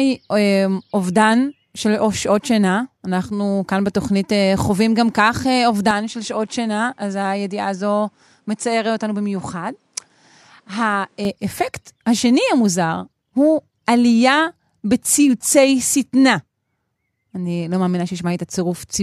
היא אה, אובדן של שעות שינה. אנחנו כאן בתוכנית חווים גם כך אובדן של שעות שינה, אז הידיעה הזו מצערת אותנו במיוחד. האפקט השני המוזר הוא עלייה בציוצי שטנה. אני לא מאמינה שהשמעתי את הצירוף